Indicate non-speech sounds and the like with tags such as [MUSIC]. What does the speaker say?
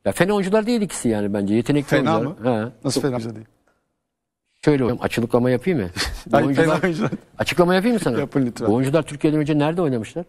ya fena oyuncular değil ikisi yani bence. Yetenekli fena oyuncular. Fena mı? Ha. Nasıl fena oyuncu değil? Şöyle hocam açıklama yapayım mı? [LAUGHS] Bu oyuncular, açıklama yapayım mı sana? Yapın lütfen. Bu oyuncular Türkiye'den önce nerede oynamışlar?